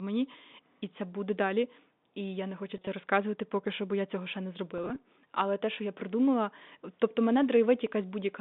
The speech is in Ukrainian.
мені, і це буде далі. І я не хочу це розказувати поки що, бо я цього ще не зробила. Але те, що я придумала, тобто мене драйвить якась будь-яка